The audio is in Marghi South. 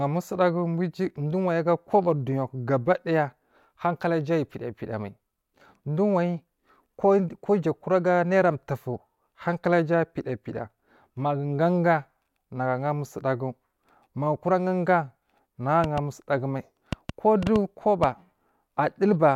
hamusu dagu ma uju dowo wai aga kobari duyaku gaba kidaya ga hankala ja ayi pida pida mai dowu waai kowo ja kara ga naira towofu han kalaja pida pida magu ganga nagu aha musu dagu magukora gariga nagu aha musudagu mai kodowo koba a dul ba